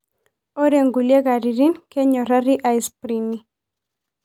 Ore ngulie katitin, kenyorari aspirini.